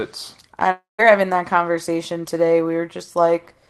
what. I don't were having that conversation today. We were just like,